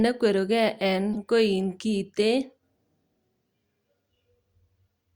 nekweruke en koin kiten?